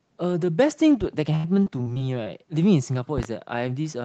uh the best thing to that can happen to me right living in Singapore is that I have this